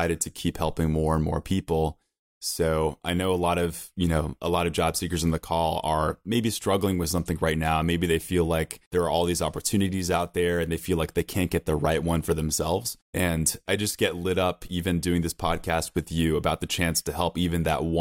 to keep helping more and more people. So I know a lot of, you know, a lot of job seekers in the call are maybe struggling with something right now. Maybe they feel like there are all these opportunities out there and they feel like they can't get the right one for themselves. And I just get lit up even doing this podcast with you about the chance to help even that one